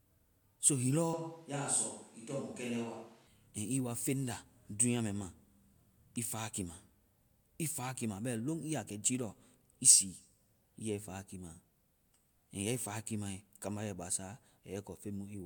So hiŋi lɔ ya sɔ ii tɔŋ mɔkɛndɛ and ii wa feŋ la dúunya mɛɛ ma, ii fa kima. Ii fakima bɛ loŋ. ii ya kɛ jii lɔ. Ii sii ii yɛ ii faa kiima. And ya ii fa kiimae, kaamba yɛ ii basaa, a yɛ ii kɔ feŋmu ii